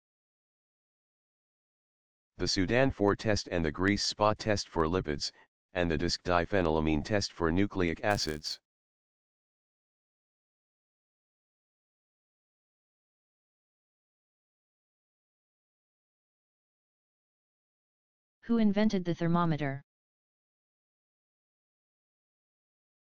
the Sudan 4 test and the grease spot test for lipids, and the Dische diphenylamine test for nucleic acids. who invented the thermometer.